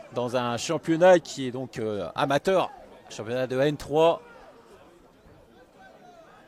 Dans un championnat qui est donc amateur, championnat de N3,